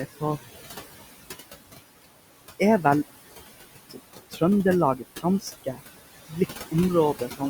så er vel sånn Trøndelag et ganske likt område som